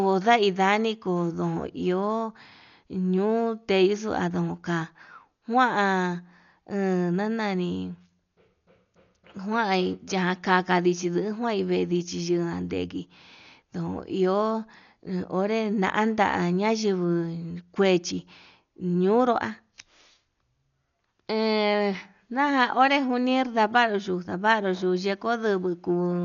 kondai ndai kundo iho, ñuu teixo andoka njuan uun ndadani njuain yakaka ndichi luu njuain vee dichi yuu ndadeki, ndo iho onre ndantaña yinguu kuechi ñonrua en ñaonre junii ndavar yuu ndavaru yuu yeko iko kuu